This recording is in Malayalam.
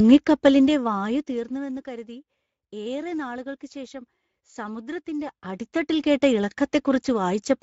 മുങ്ങിക്കപ്പലിന്‍റെ വായു തീർന്നുവെന്നു കരുതി ഏറെ നാളുകൾക്കു ശേഷം സമുദ്രത്തിന്‍റെ അടിത്തട്ടിൽ കേട്ട ഇളക്കത്തെക്കുറിച്ച് വായിച്ചപ്പോൾ